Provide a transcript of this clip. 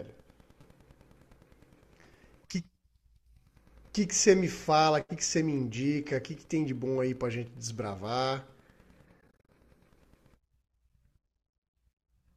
O Que que que você me fala? O Que que você me indica? O Que que tem de bom aí pra gente desbravar?